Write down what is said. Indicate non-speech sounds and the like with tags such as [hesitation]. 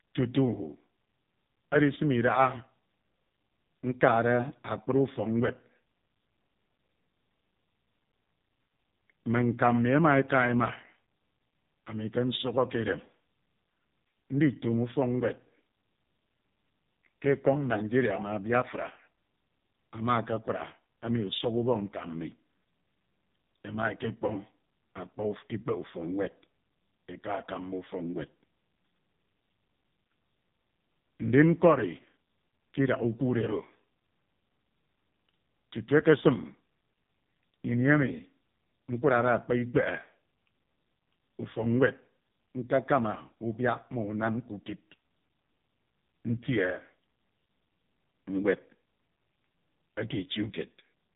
tutu edision idaha nkade akpri ufok nwed. [hesitation] Mme nka mini ema eka ema anu ke nsukho ke edem. Nditoño ufọk nwed ke ekọñ Nigeria ma Biafra ama akakura emi usuk ubok mmi ema ekekpọñ akpa ikpehe ufok nwed eka akamba ufok nwed. Ndin nkori ke idak ikuudi oro tutu ekesion wu emi nkurade akpa ikpehe ufok nwed nkekama ubiak ma unam ke ukid ntie nwed eke itiu kied.